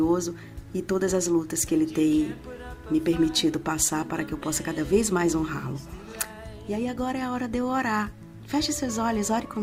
e todas as lutas que Ele tem me permitido passar para que eu possa cada vez mais honrá-lo. E aí agora é a hora de eu orar. Feche seus olhos, ore